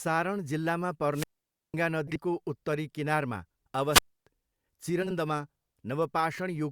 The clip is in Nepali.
सारण जिल्लामा पर्ने गङ्गा नदीको उत्तरी किनारमा चिरन्दमा नवपाषाण